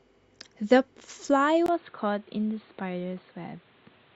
the fly was caught in the spider's web